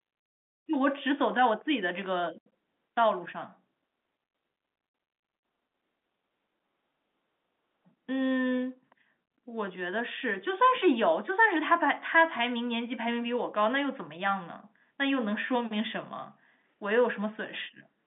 就我只走在我自己的这个道路上。嗯，我觉得是，就算是有，就算是他排他排名年级排名比我高，那又怎么样呢？那又能说明什么？我又有什么损失？